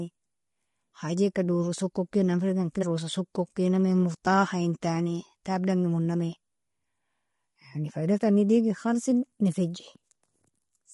hajika dorow sokokinafirgkan soko okinamin mortahaitani, tabdangmonami yani faida tani diged khalsel nafije.